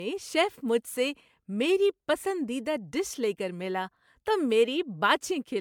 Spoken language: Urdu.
شیف مجھ سے میری پسندیدہ ڈش لے کر ملا تو میری باچھیں کھل